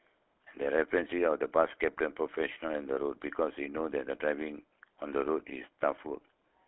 they're respecting of the bus captain professional on the road because they know that the driving on the road is tough work